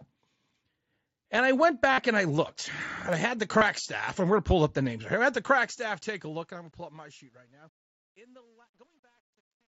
And I went back and I looked. And I had the crack staff. I'm going to pull up the names. I had the crack staff take a look, and I'm going to pull up my sheet right now. In the la- going back to